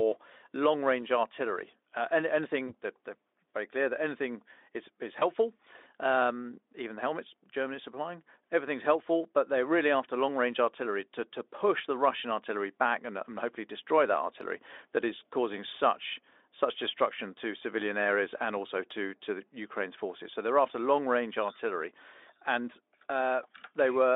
long-range artillery. Uh, anything that they're very clear that anything is is helpful. Um, even the helmets Germany is supplying, everything's helpful. But they're really after long-range artillery to to push the Russian artillery back and, and hopefully destroy that artillery that is causing such such destruction to civilian areas and also to to Ukraine's forces. So they're after long-range artillery, and uh, they were